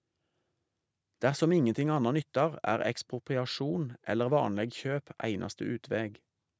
Dersom ingenting anna nyttar, er ekspropriasjon eller vanleg kjøp einaste utveg.